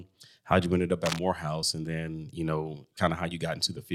how you end up at Morehouse, and then you know, kind of how you got into the field